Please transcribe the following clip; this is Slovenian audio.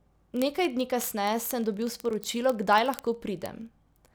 Nekaj dni kasneje sem dobil sporočilo, kdaj lahko pridem.